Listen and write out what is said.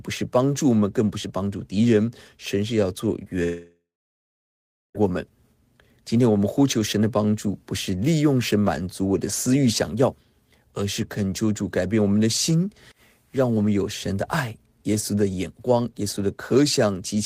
不是帮助我们，更不是帮助敌人，神是要做元我们。今天我们呼求神的帮助，不是利用神满足我的私欲、想要。而是恳求主改变我们的心，让我们有神的爱、耶稣的眼光、耶稣的可想急